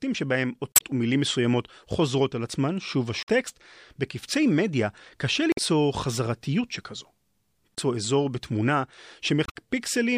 שבהם אותיות ומילים מסוימות חוזרות על עצמן שוב ושוב הטקסט, בקבצי מדיה קשה למצוא חזרתיות שכזו. למצוא אזור בתמונה שמכיל פיקסלים